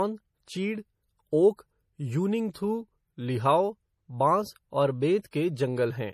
चीड़, ओक, यूनिंगथू, लीहाओ, बांस और बेंत के जंगल हैं।